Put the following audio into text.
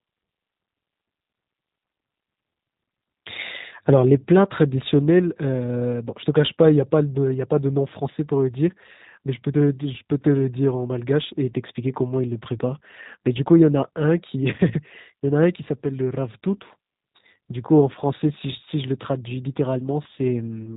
Alors, les plats traditionnels, euh, bon, je te cache pas, il n'y a pas de, il y a pas de nom français pour le dire, mais je peux te, je peux te le dire en malgache et t'expliquer comment ils le préparent. Mais du coup, il y en a un qui, il y en a un qui s'appelle le ravtout. Du coup, en français, si, je- si je le traduis littéralement, c'est hum,